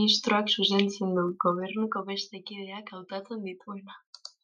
ministroak zuzentzen du, Gobernuko beste kideak hautatzen dituena.